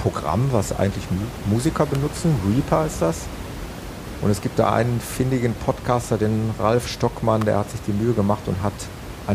Programm, was eigentlich Musiker benutzen. Reaper ist das. Und es gibt da einen findigen Podcaster, den Ralf Stockmann, der hat sich die Mühe gemacht und hat einfach